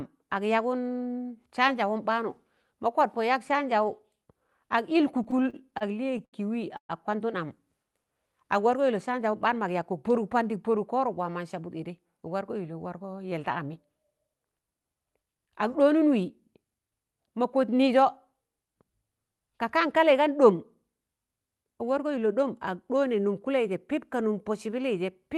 ag yagụn saanjawụm ɓaanụ mọk kwa a pọ yag saanjaụ ag ịlkụkụl ag lịyẹ kị wị, ag kwandụn am, ag wargọ ịlọ saanjawụn ɓaan mọk yakọ, pọrụk pandi pọrụk kọọrọk wam mọ sabụt ẹdẹi ag wargọ ilọ ag yẹl da amị, ag ɗọọnụn wị mọ kọt nịịjọ, ka kaan kalẹị gan ɗọm, ag wargọ ịlọ ɗọm ag ɗọọnẹ nụm kụlẹị jẹ pịp ka nụm pọ sịbịlị